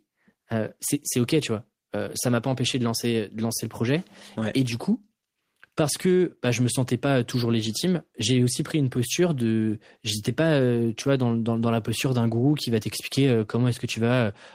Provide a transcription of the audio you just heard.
c'est OK, tu vois. ça m'a pas empêché de lancer, de lancer le projet. Et du coup, parce que bah, je me sentais pas euh, toujours légitime. J'ai aussi pris une posture de, j'étais pas, euh, tu vois, dans, dans, la posture d'un gourou qui va t'expliquer euh, comment est-ce que tu vas